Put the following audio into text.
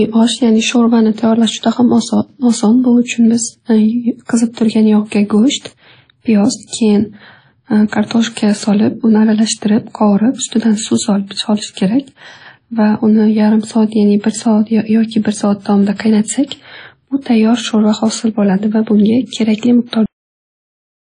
osh yani sho'rvani tayorlash juda ham oson. Bu uchun biz qizib turgan yog'ga go'sht piyoz keyin kartoshka solib uni aralashtirib qovurib ustidan suv solish kerak va uni yarim soat yani bir soat davomida qaynatsak bu tayyor sho'rva hosil bo'ladi va bunga kerakli miqdorda